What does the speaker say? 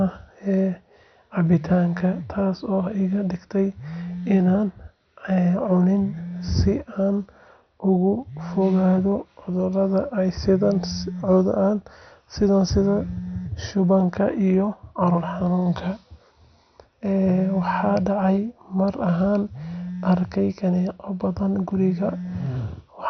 cabitaanka, taasoo iga dhigtay inaanan cunin si aan uga fogaado cudurrada ay sidaan sida shubanka iyo calool xanuunka. Waxaa dhacday mar aan arkay kaneeco badan guriga,